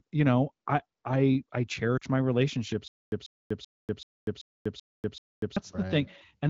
you know i I I cherish my relationships that's the right. thing and